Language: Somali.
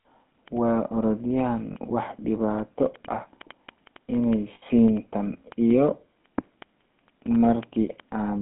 Waa orodyahan wax dhibaato ah imay siin tan iyo markii aan